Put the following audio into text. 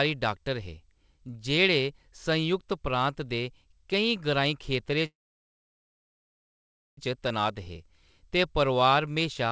doctor हे, जेह्‌‌ड़े संयुक्त प्रांत दे केईं ग्राईं खेतरें च तनात हे, ते परोआर म्हेशा